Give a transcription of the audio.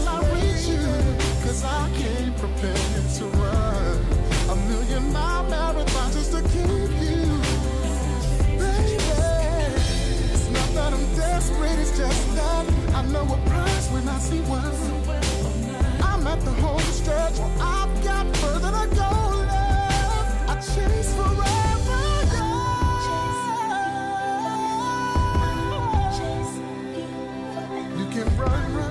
can run,